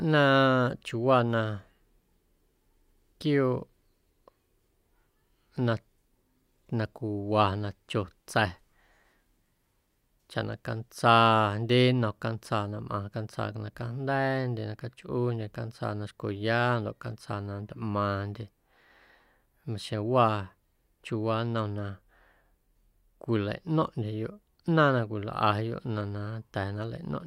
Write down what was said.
ꞌnaaⁿꞌ chiuuwaa na quiooꞌ na na cwiwa na cho tsa̱ chaꞌ na cantsaa jndye nnom cantsaa na mꞌaⁿ cantsaa, cantsaa na cajnda̱a̱ndye na cachꞌundye cantsaa na xcweya ndoꞌ cantsaa na ntꞌmaaⁿndye maxjeⁿ waa chiuuwaa nnom na cwilaꞌno̱ⁿꞌndyeyoꞌ ꞌnaaⁿ na cwilꞌayoꞌ ꞌnaⁿ na nnda̱a̱ na nlaꞌno̱ⁿꞌndyeyoꞌ